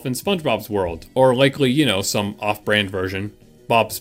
in SpongeBob's world, or likely, you know, some off-brand version. Bob